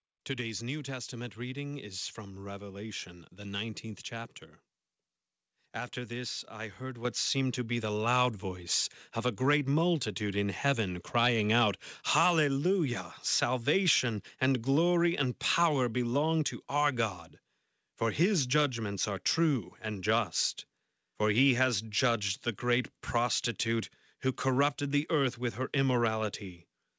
Today's New Testament reading is from Revelation, the 19th chapter. After this, I heard what seemed to be the loud voice of a great multitude in heaven crying out, Hallelujah! Salvation and glory and power belong to our God, for his judgments are true and just. For he has judged the great prostitute who corrupted the earth with her immorality,